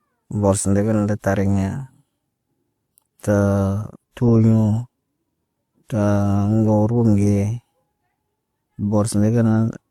borsə ndegin ndə tariɲa. Tə tuɲuu, tə muŋgo ruum ge borsə nege naŋgə